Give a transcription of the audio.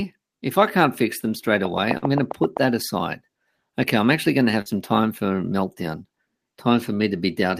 if I can't fix them straight away, I'm going to put that aside. Okay, I'm actually going to have some time for meltdown, time for me to be doubting